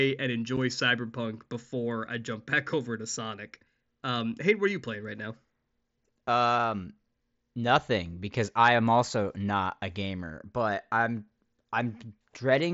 and enjoy Cyberpunk before I jump back over to Sonic. Um, Hade, where are you playing right now? Um, nothing because I am also not a gamer, but I'm I'm dreading